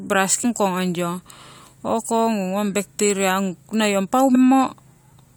toothbrush ki'mee'kong ongo o'ko ngung bacteria, noi ong pau memmo,